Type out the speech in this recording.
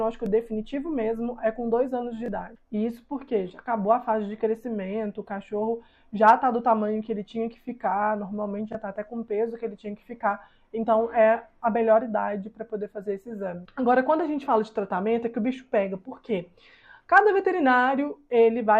diagnóstico definitivo mesmo é com dois anos de idade. E isso porque já acabou a fase de crescimento, o cachorro já está do tamanho que ele tinha que ficar, normalmente já está até com o peso que ele tinha que ficar, então é a melhor idade para poder fazer esse exame. Agora, quando a gente fala de tratamento, é que o bicho pega, por quê? Cada veterinário ele vai